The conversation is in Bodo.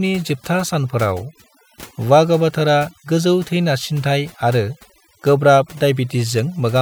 जोबथा सानफोराव, बागवथरआ गोजौ थै नारसिनथाय आरो गोब्राब दाइबेटिसजों